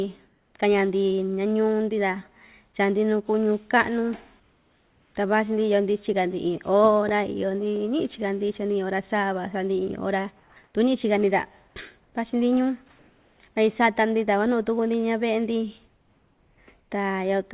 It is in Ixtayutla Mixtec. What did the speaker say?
kaña‑ndi ndya ñuu‑ndi ta chaꞌa‑ndi nuu kuu ñuu kaꞌnu ta vachi‑ndi iyo‑ndi chika‑ndi iin hora iyo‑ndi ñiꞌi chika‑ndi chika‑ndi iin hora sava saꞌa‑ndi iin hora tu ñiꞌi chika‑ndi ta vachi‑ndi ñuu vachi sata‑ndi ta kuanuꞌu tuku‑ndi ndya veꞌe‑ndi ta iyo